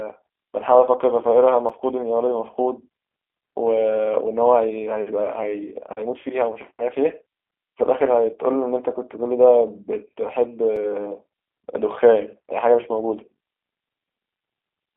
وبنحاول افكر ظفائرها مفقود يا ولدي مفقود و... وان هو هي... هيبقى هي... هيموت فيها ومش عارف ايه في الاخر هتقول له ان انت كنت كل ده بتحب آه، دخان يعني حاجة مش موجودة